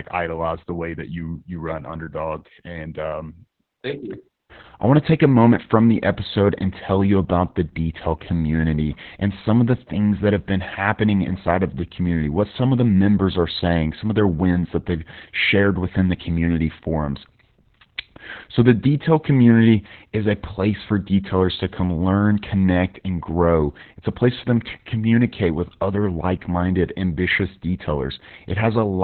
like idolize the way that you you run Undrdog, and um, thank you. I want to take a moment from the episode and tell you about the detail community and some of the things that have been happening inside of the community, what some of the members are saying, some of their wins that they've shared within the community forums. So, the detail community is a place for detailers to come learn, connect, and grow. It's a place for them to communicate with other like minded, ambitious detailers. It has a